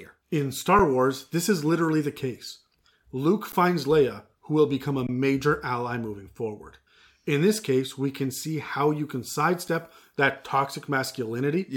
In Star Wars, this is literally the case. Luke finds Leia, who will become a major ally moving forward. In this case, we can see how you can sidestep that toxic masculinity